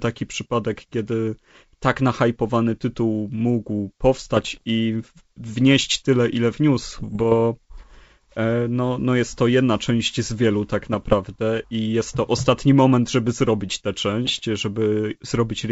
taki przypadek, kiedy tak nahypowany tytuł mógł powstać i wnieść tyle, ile wniósł, bo e, no, no jest to jedna część z wielu tak naprawdę i jest to ostatni moment, żeby zrobić tę część, żeby zrobić